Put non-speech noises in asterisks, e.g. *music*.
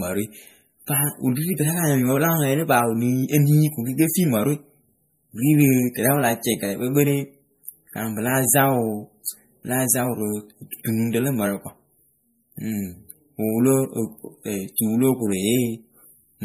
mǝrɨwe paa enyipǝ pɨ láa wlɩ rɨ mǝrɨwe wɨlɨŋ yi eliŋyi ko kekefi mǝrɨwe wirirɨ tɨrɛ wɨ la cɛkɛlɛ kpekperee kanyɩŋ pɨ láa zaŋwʊ pɨ láa zaŋwʊ rɨ dutunuŋɖǝ lǝ mǝrǝ kɔa *hesitation* wɨ wɨlo *hesitation* tuwɨlokoreyee